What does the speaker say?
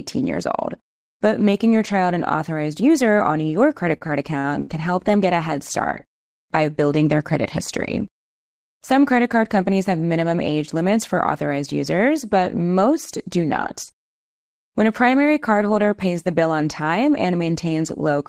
18 years old, but making your child an authorized user on your credit card account can help them get a head start by building their credit history. Some credit card companies have minimum age limits for authorized users, but most do not. When a primary cardholder pays the bill on time and maintains low